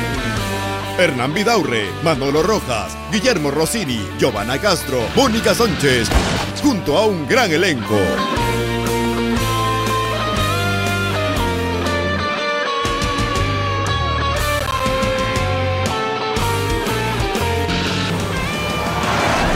Hernán Vidaurre, Manolo Rojas, Guillermo Rossini, Giovanna Castro, Mónica Sánchez, junto a un gran elenco.